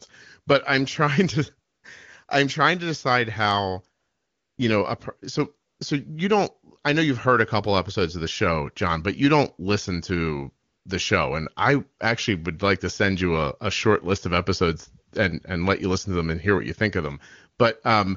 But I'm trying to. I'm trying to decide how you know, a, so so you don't. I know you've heard a couple episodes of the show, John, but you don't listen to the show. And I actually would like to send you a, a short list of episodes and and let you listen to them and hear what you think of them. But um,